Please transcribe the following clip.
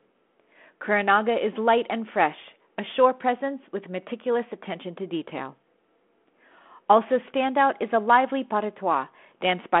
Kuranaga is light and fresh, a sure presence with meticulous attention to detail. Also standout is a lively pas de trois danced by